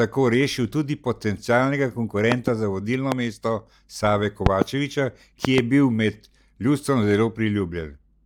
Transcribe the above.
tako rešil tudi potencialnega konkurenta za vodilno mesto Save Kovačevića, ki je bil med ljudstvom zelo priljubljen.